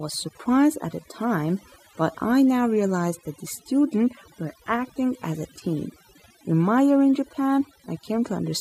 was surprised at the time, but I now realize that the students were acting as a team. In my year in Japan, I came to